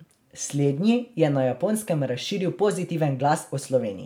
Slednji je na Japonskem razširil pozitiven glas o Sloveniji.